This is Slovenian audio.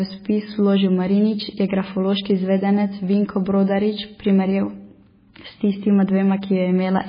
v spis vložil Marinič, je grafološki izvedenec Vinko Brodarič primerjal s tistima dvema, ki ju je imela